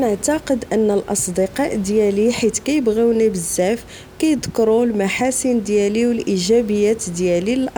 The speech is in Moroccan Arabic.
كنعتقد أن الأصدقاء ديالي حيت كيبغيوني بزاف كيذكرو المحاسن ديالي والايجابيات ديالي